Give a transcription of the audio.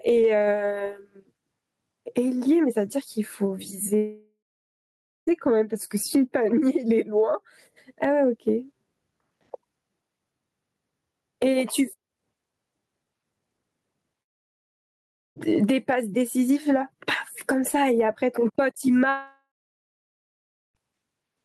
et euh, ailier, mais ça veut dire qu'il faut viser, quand même, parce que si le panier il est loin. Ah ouais, ok. Et tu d- des passes décisives là, paf, comme ça, et après ton pote il marche,